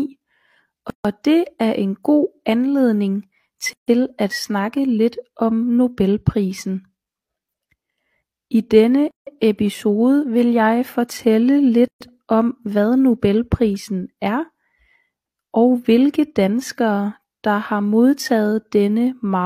og det er en god anledning til at snakke lidt om Nobelprisen. I denne episode vil jeg fortælle lidt om, hvad Nobelprisen er, og hvilke danskere der har modtaget denne meget